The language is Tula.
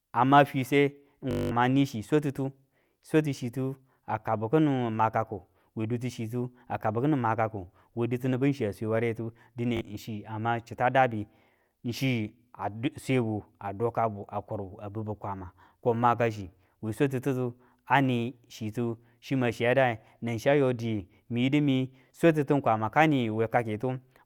a ma fiswe kwama ani chi swatitu, swatu chitu a ka bu kini makaku we duti chitu a kabuy kini makaku we dutichitu a kabu kini makaku we dutu ni bu bibu chiya swe waretu dine ng chi a ma chita dabi n chi a swebu a dokabu a kurbu a bibu kwama ko makachi we swatu titu a ni chitu nchi ma chiya dannang chiyo di mi yidi mi swatuti kwama ka niyu we kakitu